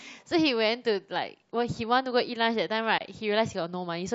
so he went to like when he want to go eat lunch that time right he realised he got no money so